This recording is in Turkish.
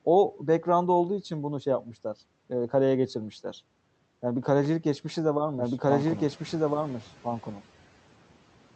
O background olduğu için bunu şey yapmışlar. E, kaleye geçirmişler. Yani bir kalecilik geçmişi de varmış Panku'nun.